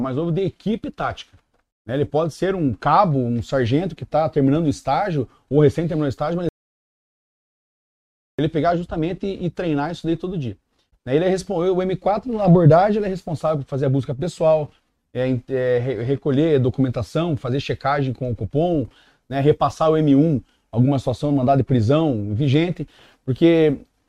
mais novo de equipe tática. Né? Ele pode ser um cabo, um sargento que está terminando o estágio, ou recém terminou o estágio, mas ele para ele pegar justamente e, e, treinar isso daí todo dia. Né? Ele é o M4 na abordagem, ele é responsável por fazer a busca pessoal, é, é, recolher documentação, fazer checagem com o cupom, né? repassar o M1, alguma situação, mandado de prisão vigente, porque